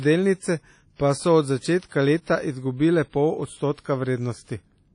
Delnice pa so od začetka leta izgubile pol odstotka vrednosti.